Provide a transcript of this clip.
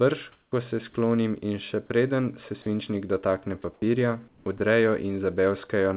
Brž ko se sklonim in še preden se svinčnik dotakne papirja, vdrejo in zabevskajo